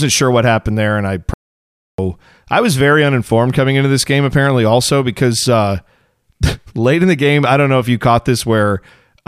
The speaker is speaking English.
sure what happened there, and I probably know. I was very uninformed coming into this game, apparently, also because uh, late in the game, I don't know if you caught this, where